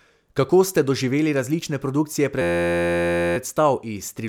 Kako ste doživeli različne produkcije predstav iz